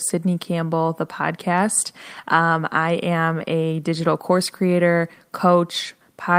Sydney Campbell, the podcast. Um, I am a digital course creator, coach,